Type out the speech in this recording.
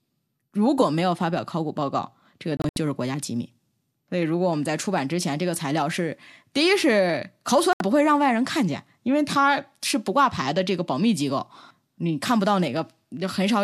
如果没有发表考古报告，这个东西就是国家机密。所以，如果我们在出版之前，这个材料是第一是考所不会让外人看见。”因为它是不挂牌的这个保密机构，你看不到哪个，就很少